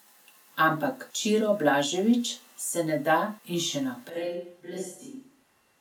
Ampak Ćiro Blažević se ne da in še naprej blesti.